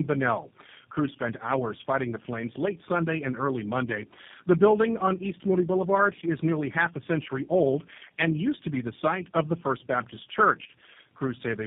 Bunnell. Crews spent hours fighting the flames late Sunday and early Monday. The building on East Moody Boulevard is nearly half a century old and used to be the site of the First Baptist Church. Crews say they